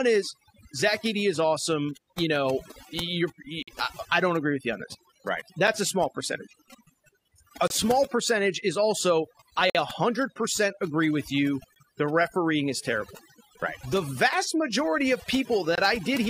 is Zach Edey is awesome you know, you're, you, I don't agree with you on this. Right. That's a small percentage. A small percentage is also, I 100% agree with you. The refereeing is terrible. Right. The vast majority of people that I did hear